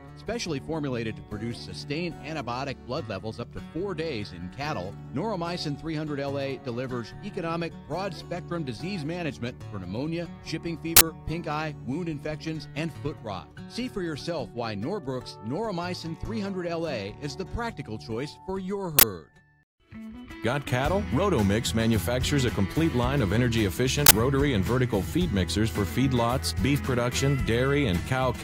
specially formulated to produce sustained antibiotic blood levels up to four days in cattle. Noromycin 300 LA delivers economic, broad spectrum disease management for pneumonia, shipping fever, pink eye, wound infections, and foot rot. See for yourself why Norbrook's Noromycin 300 LA is the practical choice for your herd. Got cattle? Rotomix manufactures a complete line of energy-efficient rotary and vertical feed mixers for feedlots, beef production, dairy, and cow-calf